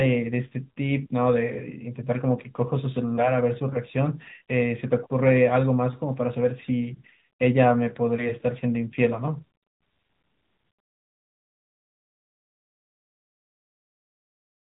de este tip, ¿no? De intentar como que cojo su celular a ver su reacción, eh, ¿se te ocurre algo más como para saber si ella me podría estar siendo infiel o no?